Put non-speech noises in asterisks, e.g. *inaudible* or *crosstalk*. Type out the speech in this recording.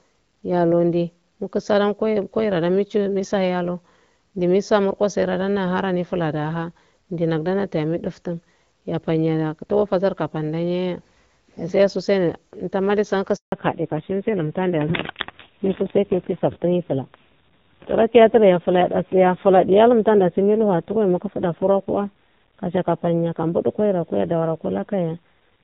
yalunde mukusaran koi kiradan misa yalo ndinusa murko seranadanna hara nifula da haa nde nada nata mifduktun yafanya *unintelligible* sakadeka shensi *noise* fu la diyalum mukufula furo fuwa kasja kafanya kambo do koira kuya dawura kola kaya